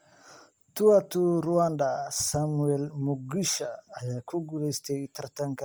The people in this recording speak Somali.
Tour du Rwanda: Samuel Mugisha ayaa ku guulaystay tartanka